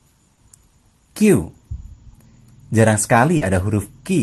Q. Jarang sekali ada huruf Q